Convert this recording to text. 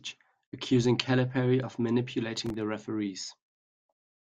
accusing Calipari of manipulating the referees.